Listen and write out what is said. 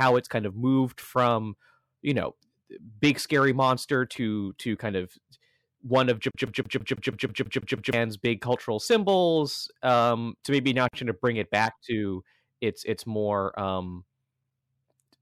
how it's kind of moved from, you know, big scary monster to to kind of one of Japan's big cultural symbols um, to maybe not trying to bring it back to its its more um,